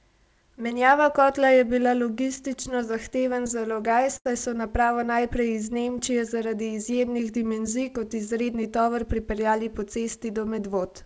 Menjava kotla je bila logistično zahteven zalogaj, saj so napravo najprej iz Nemčije zaradi izjemnih dimenzij kot izredni tovor pripeljali po cesti do Medvod.